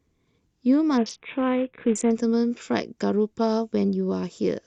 you must try Chrysanthemum Fried Garoupa when you are here